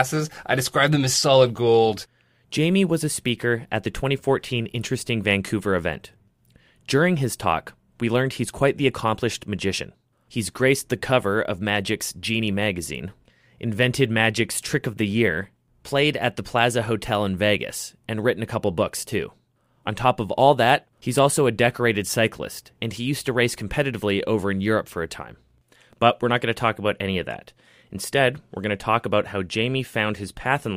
glasses. I describe them as solid gold. Jamie was a speaker at the 2014 Interesting Vancouver event. During his talk, we learned he's quite the accomplished magician. He's graced the cover of Magic's Genii magazine, invented Magic's Trick of the Year, played at the Plaza Hotel in Vegas, and written a couple books too. On top of all that, he's also a decorated cyclist, and he used to race competitively over in Europe for a time. But we're not going to talk about any of that. Instead, we're going to talk about how Jamie found his path in